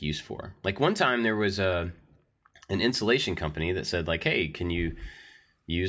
use for. Like one time there was a an insulation company that said like, "Hey, can you use